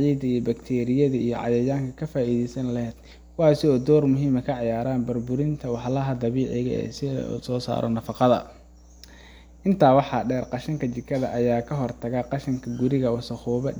ciidda sida bakteeriyada iyo cayayaanka faa’iidada leh, kuwaas oo door muhiim ah ka ciyaara burburinta walxaha dabiiciga ah iyo soo saarista nafaqada. Intaa waxaa dheer, qashinka jikada ayaa ka hortaga in qashinka guriga uu wasakhoobo